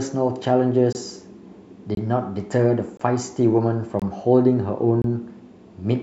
personal challenges did not deter the feisty woman from holding her own meet